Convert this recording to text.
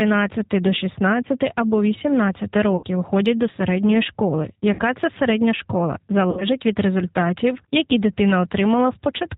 13 до 16 або 18 12 років ходять до середньої школи. Яка це середня школа залежить від результатів, які дитина отримала в початковій